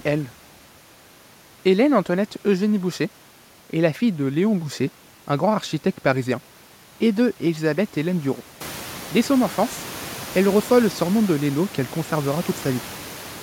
elle Hélène Antoinette Eugénie Boucher est la fille de Léon Boucher, un grand architecte parisien, et de Elisabeth Hélène Duro. Dès son enfance, elle reçoit le surnom de Léno qu'elle conservera toute sa vie.